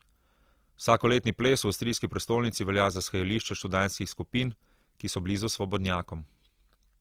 Vsakoletni ples v avstrijski prestolnici velja za shajališče študentskih skupin, ki so blizu svobodnjakom.